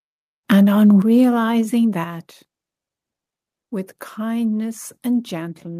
And on realizing that, with kindness and gentleness,